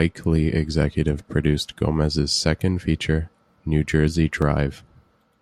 Lee executive produced Gomez's second feature, "New Jersey Drive".